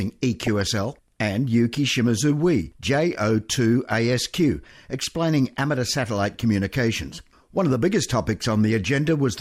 EQSL, and Yuki Shimizu We JO2ASQ, explaining amateur satellite communications. One of the biggest topics on the agenda was